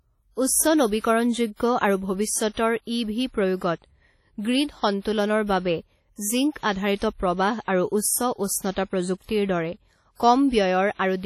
উচ্চ নৱীকৰণযোগ্য আৰু ভৱিষ্যতৰ ই ভি প্ৰয়োগত গ্ৰিড সন্তুলনৰ বাবে জিংক আধাৰিত প্ৰবাহ আৰু উচ্চ উষ্ণতা প্ৰযুক্তিৰ দৰে কম ব্যয়ৰ আৰু